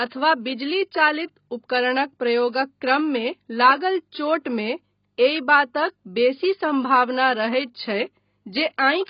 अथवा बिजली चालित उपकरणक प्रयोगक क्रममे लागल चोटमे एहि बातक बेसी सम्भावना रहैत छै जे